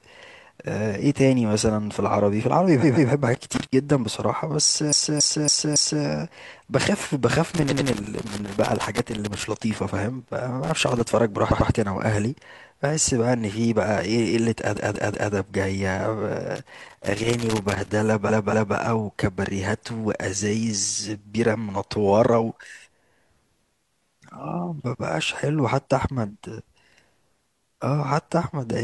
آه، ايه تاني مثلا في العربي في العربي بحب حاجات كتير جدا بصراحة بس آه، بخاف بخاف من ال... من ال- بقى الحاجات اللي مش لطيفة فاهم بقى ما بعرفش اقعد اتفرج براحتي انا واهلي بحس بقى ان في بقى ايه إيه قلة ادب جاية آه، اغاني وبهدلة بقى وكباريهات وازايز بيرة منطورة و... اه مبقاش حلو حتى احمد اه حتى احمد